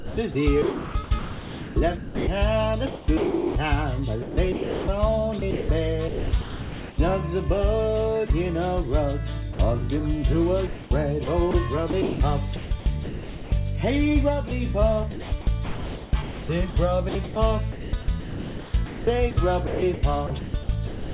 his ears. Left behind at school time, but later on in bed. Snugs a bug in a rug, hugged him to a spread. Oh, grubby pup. Hey, grubby pup. Sit, grubby pup. Stay, grubby pup.